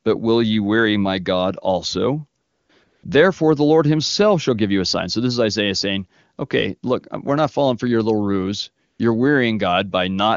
But will ye weary my God also? Therefore, the Lord himself shall give you a sign. So this is Isaiah saying, Okay, look, um, we're not falling for your little ruse. You're wearying God by not